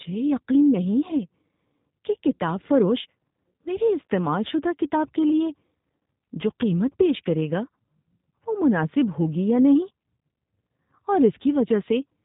مجھے یقین نہیں ہے کہ کتاب فروش میری استعمال شدہ کتاب کے لیے جو قیمت پیش کرے گا وہ مناسب ہوگی یا نہیں، اور اس کی وجہ سے